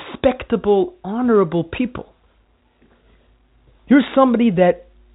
respectable, honorable people. You're somebody that